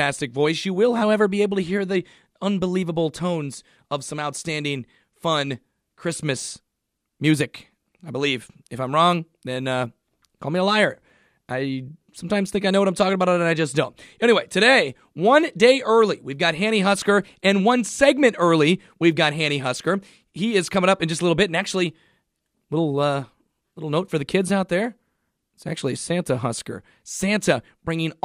voice. You will, however, be able to hear the unbelievable tones of some outstanding, fun Christmas music, I believe. If I'm wrong, then uh, call me a liar. I sometimes think I know what I'm talking about and I just don't. Anyway, today, one day early, we've got Hanny Husker, and one segment early, we've got Hanny Husker. He is coming up in just a little bit, and actually, little uh, little note for the kids out there. It's actually Santa Husker. Santa bringing